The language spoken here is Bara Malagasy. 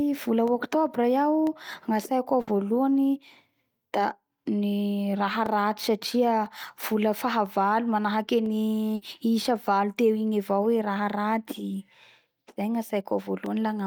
vola Oktobra iao o gnatsaiko ao voalohany da ny raha raty satria vola faha valo manahaky isa valo teo igny avao hoe raha raty zay gnatsaiko ao voalohany la